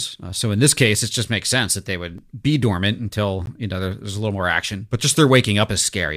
Uh, so in this case, it just makes sense that they would be dormant until you know there's a little more action. But just their waking up is scary.